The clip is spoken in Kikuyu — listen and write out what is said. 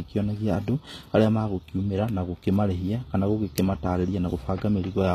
agĩkĩonagia Andũ harĩa magũkiumĩra, na gũkĩmarĩhia kana gũkĩmatarĩria na gũbanga mĩrĩgo yao